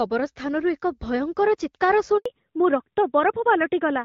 କବରସ୍ଥାନରୁ ଏକ ଭୟଙ୍କର ଚିତ୍କାର ଶୁଣି ମୋ ରକ୍ତ ବରଫ ପାଲଟିଗଲା।